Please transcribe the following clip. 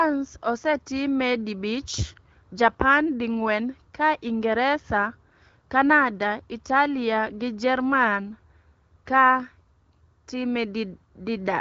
France osetime di bich, japan di gwen ka Ingeresa, Canada, Italia gi jerman ka time di